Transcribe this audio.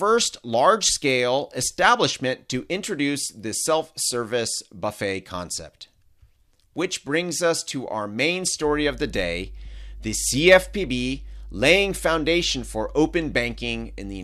first large scale establishment to introduce the self service buffet concept. Which brings us to our main story of the day the CFPB laying foundation for open banking in the